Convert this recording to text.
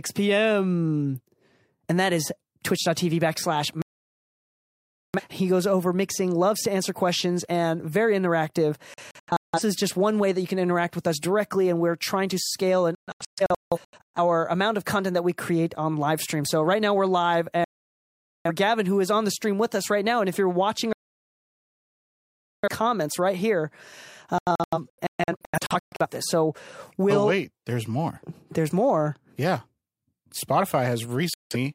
p.m. And that is twitch.tv backslash He goes over mixing, loves to answer questions, and very interactive. Uh, this is just one way that you can interact with us directly, and we're trying to scale and upscale our amount of content that we create on live stream. So right now we're live, and Gavin, who is on the stream with us right now. And if you're watching comments right here um, and as talking about this. So we'll. Oh, wait, there's more. There's more. Yeah. Spotify has recently